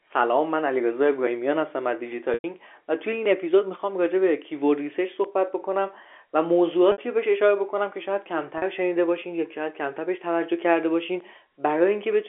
سلام من علی رضا ابراهیمیان هستم از دیجیتالینگ و توی این اپیزود میخوام راجع به کیورد ریسرچ صحبت بکنم و موضوعاتی رو بهش اشاره بکنم که شاید کمتر شنیده باشین یا شاید کمتر بهش توجه کرده باشین برای اینکه بتونیم